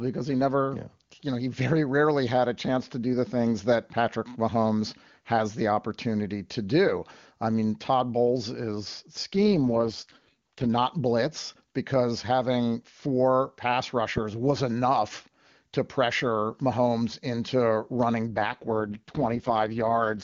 because he never yeah you know, he very rarely had a chance to do the things that Patrick Mahomes has the opportunity to do. I mean, Todd Bowles' scheme was to not blitz because having four pass rushers was enough to pressure Mahomes into running backward 25 yards